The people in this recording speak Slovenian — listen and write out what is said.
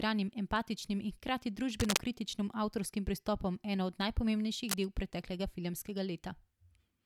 razigranim, empatičnim in hkrati družbenokritičnim avtorskim pristopom eno od najpomembnejših del preteklega filmskega leta.